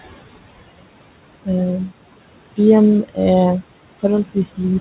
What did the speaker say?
Byen er forholdsvis